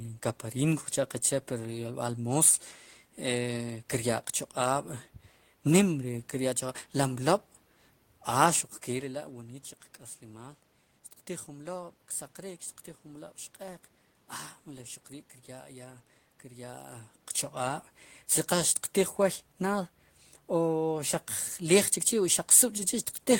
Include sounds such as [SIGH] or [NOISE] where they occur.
inkaparina kujcha'qe chee pu ryolb'al moos [HESITATION] kiryaa qchoq'aab' nim kiryaa qchaq'aab' la mlob' a xuq kee re la' xuq woniit chuq k'aslimaal xtiq tiij jun mlob' ksaqrik, xtiqtiij jun mlob'xq'eq a mel xuq rii kiiryaa qchoq'aab' si qal xtiqtiij wooy naad o xaq leej chikchi' o xaq sub'chichi' xtiqtiij